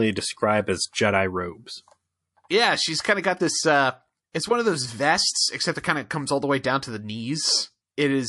describe as Jedi robes. Yeah, she's kind of got this. Uh, it's one of those vests, except it kind of comes all the way down to the knees. It is